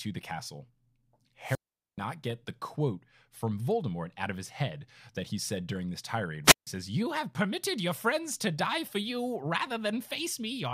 to the castle, cannot get the quote from Voldemort out of his head that he said during this tirade, says, You have permitted your friends to die for you rather than face me